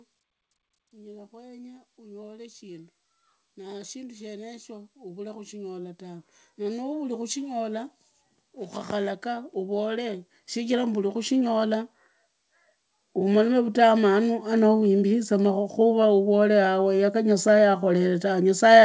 linyalakwenya unyole shindu, na shindu shenyesho uvule khushinyola tawe naanavuli khushinyola, ukhukalaga uvole shijira mburi kushinyola, umolome vutamanu anoo uimbize makhura urolee yaga awa nyasaye akholele ta, nyasaye